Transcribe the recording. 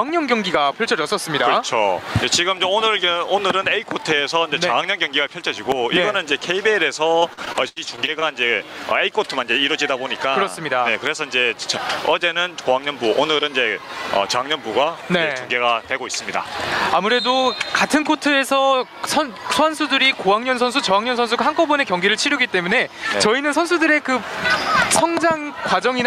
고학년 경기가 펼쳐졌었습니다. 그렇죠. 지금 오늘 오늘은 A 코트에서 이제 저학년 경기가 펼쳐지고 이거는 이제 KBL에서 어, 저희 중계가 이제 이 코트만 이제 이루어지다 보니까 그렇습니다. 네, 그래서 이제 어제는 고학년부, 오늘은 이제 어, 저학년부가 네. 중계가 되고 있습니다. 아무래도 같은 코트에서 선, 선수들이 고학년 선수, 저학년 선수가 한꺼번에 경기를 치르기 때문에 네. 저희는 선수들의 그 성장 과정이나